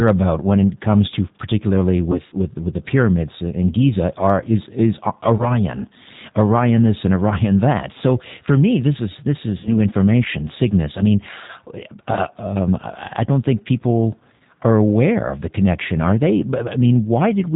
about when it comes to particularly with with, with the pyramids in Giza are is is Orion, Orion this and Orion that. So for me this is this is new information. Cygnus. I mean, uh, um, I don't think people are aware of the connection, are they? I mean, why did